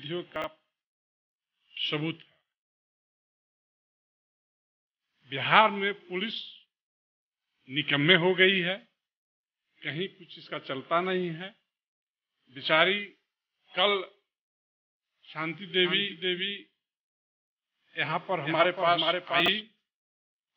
का सबूत है बिहार में पुलिस निकम्मे हो गई है कहीं कुछ इसका चलता नहीं है बिचारी कल शांति देवी यहाँ पर हमारे पास आई